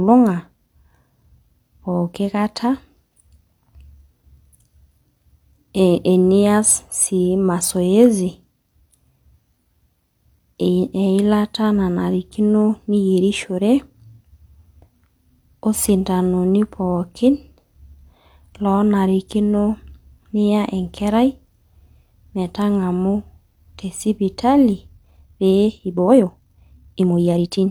pooki kata, enias si mazoezi, eilata nanarikino niyierishore, osindanoni pookin lonarikino niya enkerai metang'amu tesipitali, pee ibooyo imoyiaritin.